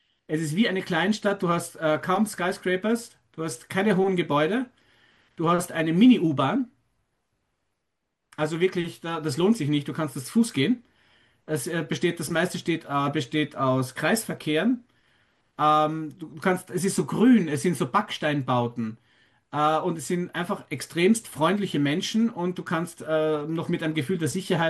Es ist wie eine Kleinstadt. Du hast äh, kaum Skyscrapers, du hast keine hohen Gebäude, du hast eine Mini-U-Bahn. Also wirklich, da, das lohnt sich nicht. Du kannst das Fuß gehen. Es äh, besteht, das meiste steht, äh, besteht aus Kreisverkehren Ähm, du du kannst, es ist so grün, es sind so Backsteinbauten. Äh, und es sind einfach extremst freundliche Menschen und du kannst äh, noch mit einem Gefühl der Sicherheit